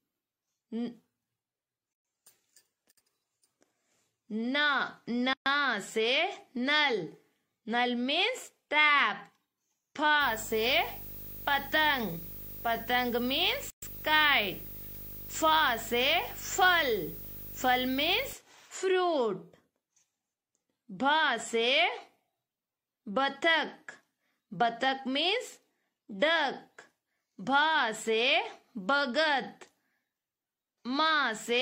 न न से नल नल मीन्स टैप फ से पतंग पतंग मीन्स काइट फा से फल फल मीन्स फ्रूट भा से बतक बतक मीन्स डक भा से बगत माँ से